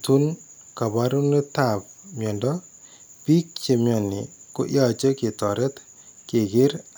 kaabarunetap mnyando, biik che mnyani ko yache ketoret, keker